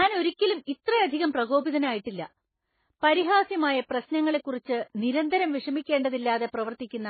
ഞാൻ ഒരിക്കലും ഇത്രയധികം പ്രകോപിതനായിട്ടില്ല. പരിഹാസ്യമായ പ്രശ്നങ്ങളെക്കുറിച്ച് നിരന്തരം വിഷമിക്കേണ്ടതില്ലാതെ പ്രവർത്തിക്കുന്ന